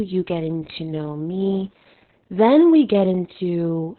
you getting to know me, then we get into